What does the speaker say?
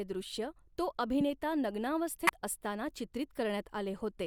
दृश्य तो अभिनेता नग्नावस्थेत असताना चित्रीत करण्यात आले होते.